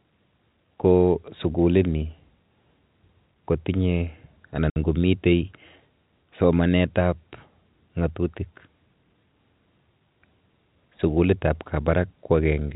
ko sukulini kotinye anan komite somanetap ng'atutik. sukulitap kabarak ko akenge